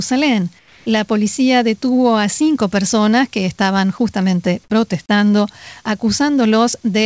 Jerusalén. La policía detuvo a cinco personas que estaban justamente protestando, acusándolos de